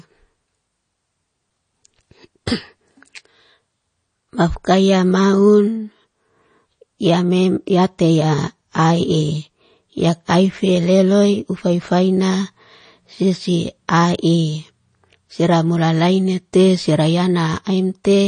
mafkayamaun yame yate ya ae'i. Yak aifele loy ufafaina sisi ae'i. Sira mura lainete, sira yana ainte,